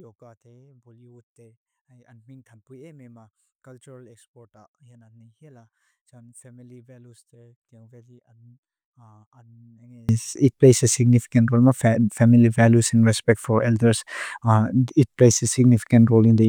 Yoga, Bollywood, and many other cultural exports. Family values play a significant role in respect for elders. It plays a significant role in the